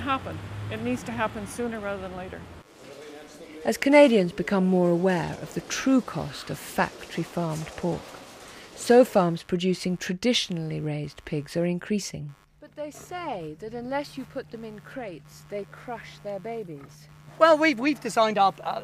happen. It needs to happen sooner rather than later. As Canadians become more aware of the true cost of factory farmed pork, so farms producing traditionally raised pigs are increasing. But they say that unless you put them in crates, they crush their babies. Well, we've, we've designed our,